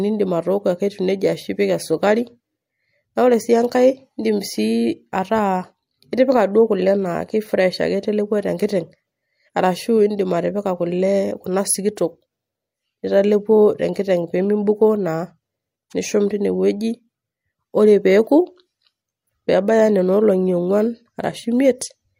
idim ake atooko etiu nejia ashu ipik esukari. Na ore si enkae, idim si ataa itipika duo kule naa ke fresh ake itelepuo tenkiteng', ashu idim atipika kule kuna sikitok, nitalepuo tenkiteng', pemibukoo naa. Nishum tinewueji, ore peku, pebaya nenolong'i ong'uan, arashu imiet,